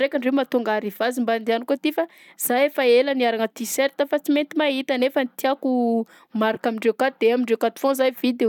ndraika andrio mahatonga arrivage mba andehanako aty fa za efa ela miaragna tiserta fa tsy mety mahita nefany tiako marika amindrio akato de amindrio akato foagna za hividy de